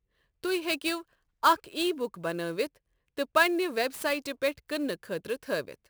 تہۍ ہیٚکِو اکھ ای بُک بنٲوتھ تہٕ پنٛنہِ وٮ۪ب سایٹہِ پٮ۪ٹھ کٕنٛنہٕ خٲطرٕ تھٲوتھ ۔